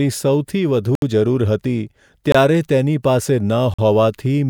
સૌથી વધુ જરૂર હતી ત્યારે તેની પાસે ન હોવાથી